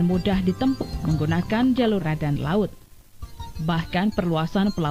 mudah ditempuh menggunakan jalur udara dan laut. Bahkan perluasan